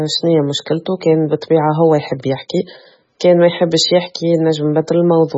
شناهي مشكلتو كان بالطبيعة هو يحب يحكي كان ما يحبش يحكي نجم نبدل الموضوع